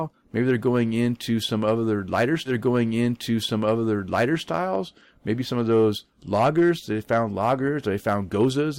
Maybe they're going into some other lighter styles. Maybe some of those lagers. They found lagers. They found gozas